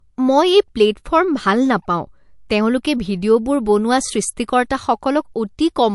মই এই প্লেটফৰ্ম ভাল নাপাওঁ। তেওঁলোকে ভিডিঅ'বোৰ বনোৱা সৃষ্টিকৰ্তাসকলক অতি কম